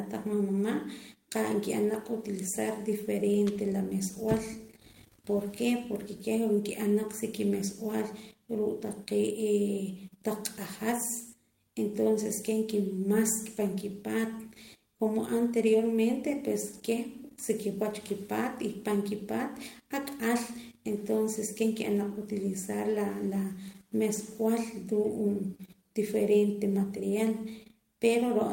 taq qamama' nki'an naq utilizar diferente la meesb'al ¿por qué? Porke kieh n'oo ki'an naq kimeesb'al ruu' taqee' taq q'ajas entonces kieh nkimas pan kipaat como anteriormente pues kieh sa ki wach kipaat y pan kipaat ak'al entonces kieh nki'an naq utilizar la meesb'al ruu' diferente material pero